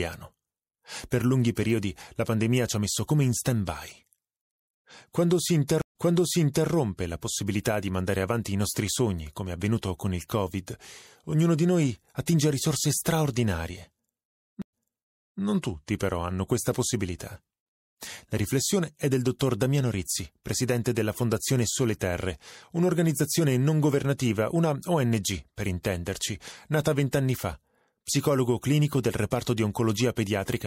quotidiano. Per lunghi periodi la pandemia ci ha messo come in stand-by. Quando si interrompe la possibilità di mandare avanti i nostri sogni, come è avvenuto con il Covid, ognuno di noi attinge a risorse straordinarie. Non tutti però hanno questa possibilità. La riflessione è del dottor Damiano Rizzi, presidente della Fondazione Sole Terre, un'organizzazione non governativa, una ONG per intenderci, nata vent'anni fa, psicologo clinico del reparto di oncologia pediatrica